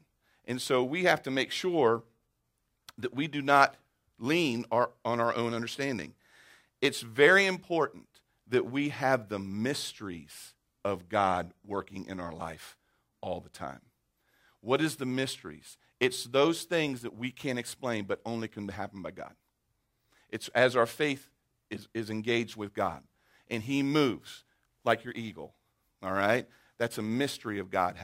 And so we have to make sure that we do not lean our, on our own understanding. It's very important that we have the mysteries of God working in our life all the time. What is the mysteries? It's those things that we can't explain, but only can happen by God. It's as our faith is, is engaged with God and He moves like your eagle, all right? That's a mystery of God